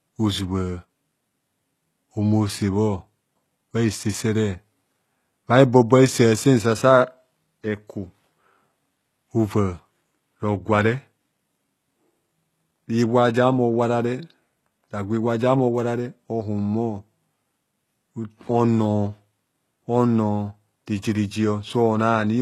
ozubha ohumo osebho bha ebo+bo asen asen sa asa heku ova rogwa he iwar je ame owara re ohum mo ono, ono ono reje reje reje so ona ani